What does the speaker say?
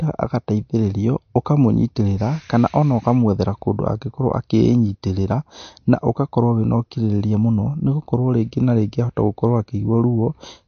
agateithĩrĩrio, ũkamũnyitĩrĩra ona kana ũkamwethera kũndũ angĩkorwo akĩnyitĩrĩra, na ũgakorwo wĩna ũkirĩrĩria mũno nĩ gũkorwo rĩngĩ na rĩngĩ ahota gũkorwo akĩigua ruo